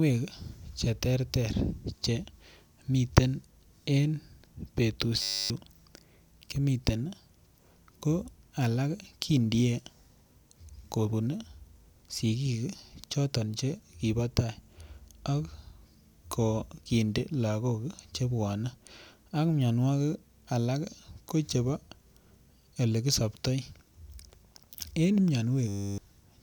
Che terter che miten en betusiechu kimiten ko alak kindie kobun sigik choton Che kibo tai ak kindi lagokwak mianwogik alak ko chebo Ole kisoptoi en mianwek